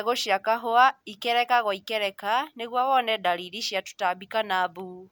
mbegũ cia kahũa ikereka gwa ikereka nĩguo wone dalili cia tũtambi kana mbu